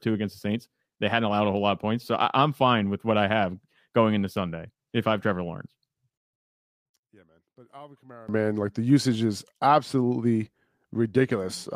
two against the Saints. They hadn't allowed a whole lot of points, so I, am fine with what I have going into Sunday if I have Trevor Lawrence. Yeah, man. But Alvin Kamara, man, like the usage is absolutely ridiculous.